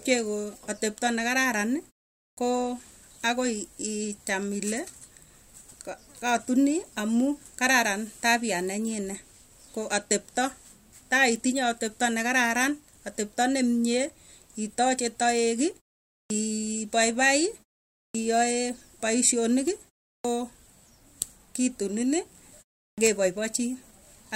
ko atepto nekararani koo akoi icham ile katuni amuu kararan tapia nenyine. Ko atepto tai itinye atepto nekararan atepto nemie itoche taeki, ipaipai iyoe paisyoniki ko kitunini akepoipochin